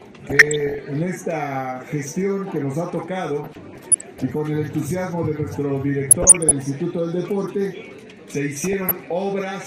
que en esta gestión que nos ha tocado y con el entusiasmo de nuestro director del Instituto del Deporte, se hicieron obras